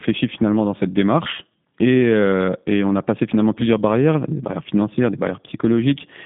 réfléchi finalement dans cette démarche. Et, on a passé finalement plusieurs barrières, des barrières financières, des barrières psychologiques.